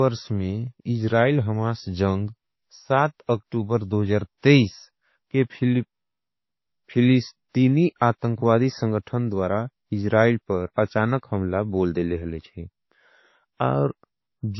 इवर्स में Israel Hamas जंग साथ अक्टूबर के फिलिस्तीनी आतंखवादी संगठन द्वरा इजराईल पर अचानक हमला बोल दे ले हले छे। और